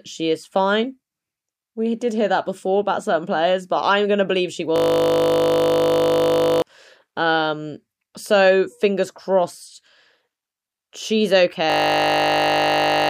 she is fine we did hear that before about certain players, but I'm gonna believe she was Um, so fingers crossed, she's okay.